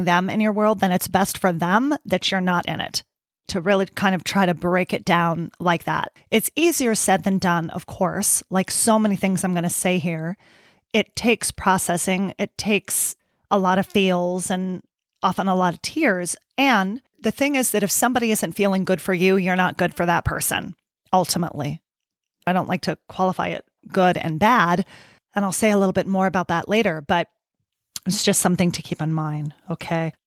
them in your world, then it's best for them that you're not in it to really kind of try to break it down like that. It's easier said than done, of course, like so many things I'm going to say here. It takes processing, it takes a lot of feels and often a lot of tears. And the thing is that if somebody isn't feeling good for you, you're not good for that person, ultimately. I don't like to qualify it good and bad. And I'll say a little bit more about that later, but it's just something to keep in mind. Okay.